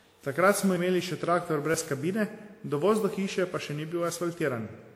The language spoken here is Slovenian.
Takrat smo imeli še traktor brez kabine, dovoz do hiše pa še ni bil asfaltiran.